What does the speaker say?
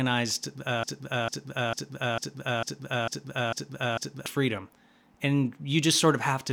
organized uh, freedom, and you just sort of have to